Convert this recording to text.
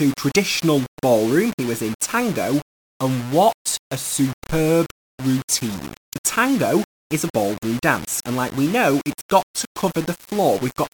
to traditional ballroom, he was in tango, and what a superb routine. The tango is a ballroom dance, and like we know, it's got to cover the floor. We've got